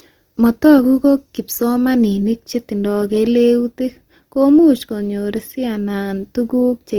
Mataku ko kipsomanink chetindoi keleutik komuch konyor sit anan tuguk